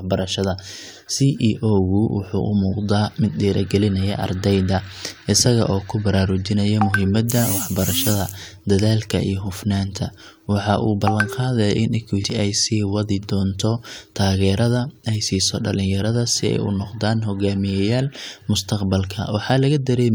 waxbarashada. CEO gu wuxuu u muuqdaa mid dhiirrigelinaya ardayda, isaga oo ku baraarujinaya muhiimadda waxbarashada, dadaalka iyo hufnaanta. Waxa uu u ballanqaadayaa in Equity ay sii wadi doonto taageerada ay siiso dhalinyarada si ay u noqdaan hoggaamiyayaal mustaqbalka. Waxaa laga